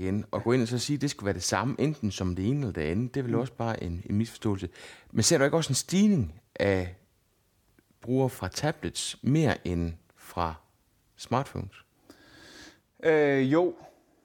igen, at gå ind og så sige, at det skulle være det samme, enten som det ene eller det andet. Det er vel mm. også bare en, en misforståelse. Men ser du ikke også en stigning af brugere fra tablets mere end fra smartphones? Øh, jo,